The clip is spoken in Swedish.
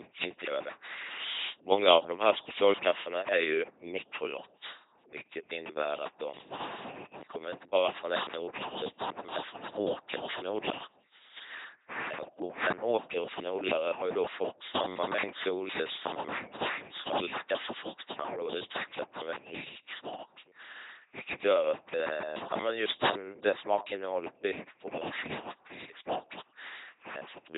som inte gör det. Många av de här specialkaffena är ju mikrolott. Vilket innebär att de, eh, de kommer inte bara från en odlare utan de är från en åker och sen odlare. Eh, och en åker och en odlare har ju då fått samma mängd solljus, samma mängd regn, så alla kaffefrukterna har då utvecklat en väldigt lik smak. Vilket gör att eh, ja, men just den, det smakinnehållet blir lite polariserat i smaken. Eh, så att det